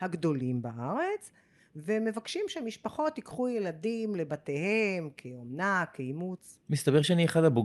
הגדולים בארץ, ומבקשים שמשפחות ייקחו ילדים לבתיהם כאומנה, כאימוץ. מסתבר שאני אחד